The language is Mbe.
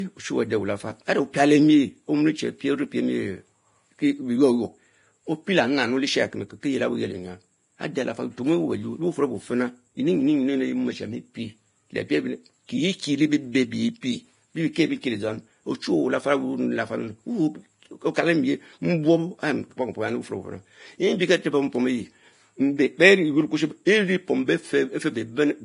Qchnwe are praleme beynor yuor, opielery Lamu lephieya ke Lafal ntrromuwe belure fina nyina nyamu nyinueyemome chic amie pich kikie lebeble abie pic bee epien, ochu we woe kalemi mbuobo ah pomki pomys lelouffum llou fina mbieki eve kie pom pom mbe, erie Pom mbe eefen,